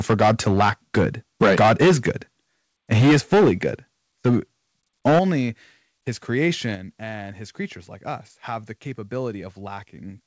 for God to lack good. Right. God is good and he is fully good. So only his creation and his creatures like us have the capability of lacking